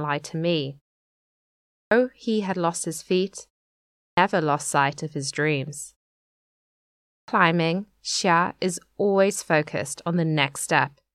lie to me. Although he had lost his feet, he never lost sight of his dreams. climbing, Xia is always focused on the next step